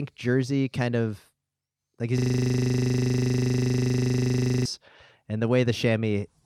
pink jersey, kind of like he's shorts. And the way the chamois